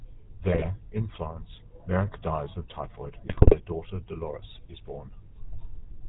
There, in Florence, Merrick dies of typhoid before their daughter Dolores is born.